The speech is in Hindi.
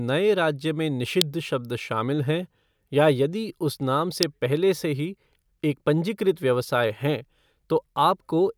नए राज्य में निषिद्ध शब्द शामिल हैं, या यदि उस नाम से पहले से ही एक पंजीकृत व्यवसाय है, तो आपको